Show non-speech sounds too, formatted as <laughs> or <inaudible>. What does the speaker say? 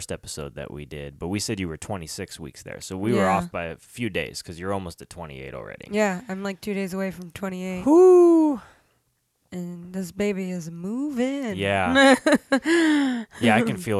episode that we did, but we said you were 26 weeks there. So we yeah. were off by a few days because you're almost at 28 already. Yeah, I'm like two days away from 28. Whoo! And this baby is moving. Yeah. <laughs> yeah, I can feel